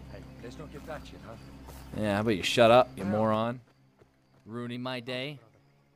Yeah, how about you shut up, you moron? ruining my day.